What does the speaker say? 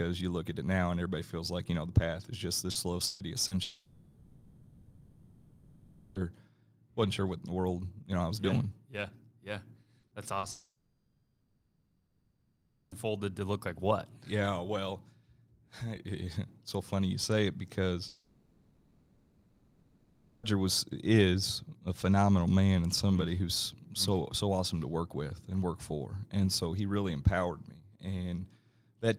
you look at it now and everybody feels like, you know, the path is just this slow, steady ascension. sure wasn't sure what in the world you know I was doing. Yeah, yeah, that's awesome. unfolded to look like what? Yeah, well, it's so funny you say it because was is a phenomenal man and somebody mm-hmm. who's mm-hmm. so so awesome to work with and work for, and so he really empowered me, and that